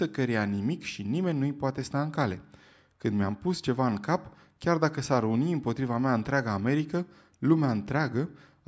căreia nimic și nimeni nu-i poate sta în cale. Când mi-am pus ceva în cap, chiar dacă s-ar uni împotriva mea întreaga Americă, lumea întreagă,